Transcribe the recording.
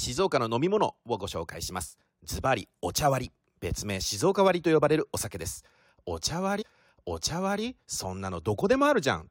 静岡の飲み物をご紹介しますズバリお茶割り別名静岡割と呼ばれるお酒ですお茶割りそんなのどこでもあるじゃん